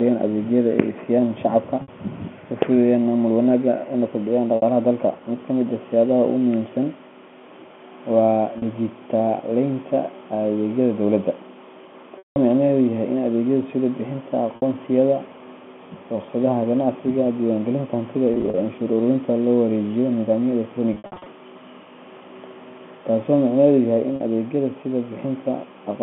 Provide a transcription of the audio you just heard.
adeegyada ay siiyaan shacabka, u fududeeyaan maamul wanaagga, una kobciyaan dhaqaalaha dalka. Mid ka mid ah siyaabaha ugu muhiimsan waa dijitaleynta adeegyada dowladda, micnaheedu yahay in adeegyada sida bixinta aqoonsiyada, rukhsadaha ganacsiga, diiwaangelinta hantida, iyo canshuur ururinta loo wareejiyo nidaamyo elektaroonik ah. Tani